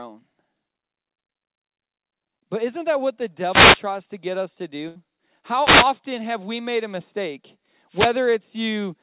own. But isn't that what the devil tries to get us to do? How often have we made a mistake? Whether it's you